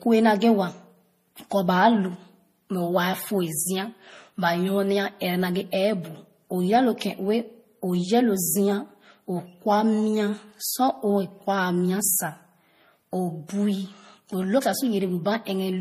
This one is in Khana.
kue naghe wa kɔ baa lu muɛ waa fo'a zia ba nyone ɛre ɛɛbu o yira lo ken ue sa yɛh lo zia o kwa mia sor o wɛɛ kiva mia sa bui o lõg sa sy yere bu bamh eghr